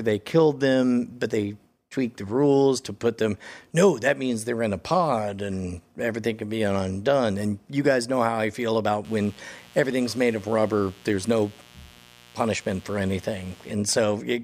they killed them, but they tweaked the rules to put them. No, that means they're in a pod, and everything can be undone. And you guys know how I feel about when everything's made of rubber. There's no punishment for anything, and so